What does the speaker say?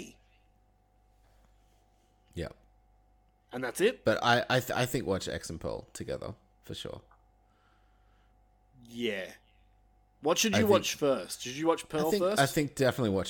and that's it. But I I, th- I think watch X and Pearl together for sure. Yeah. What should you I watch think, first? Should you watch Pearl I think, first? I think definitely watch